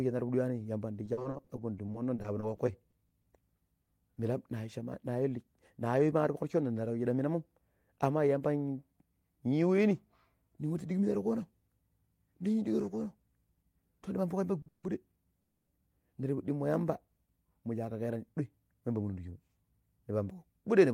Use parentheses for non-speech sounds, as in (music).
wei shanarpidi ywani yambandi shauno ndaabuno ƙoƙƙoi milam natu (unintelligible) yimo paro ti foƙroccono nda waa shidam minomom amma yamba yuwini ning nwatu ɗigu mina tu ƙuno di yu duga ti ku no to ni pambugo yamba gbude ni ti pidi ɗimo yamba musha ka kera ni dwei yamba munun ti shinu ni pambuƙo gbude ni